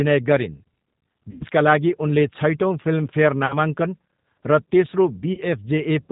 अभिनय गरिन्, जसका लागि उनले छैटौँ फिल्मफेयर नामाङ्कन र तेस्रो बिएफजेए